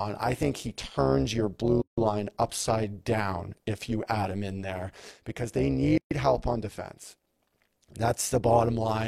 on. I think he turns your blue line upside down if you add him in there because they need help on defense. That's the bottom line.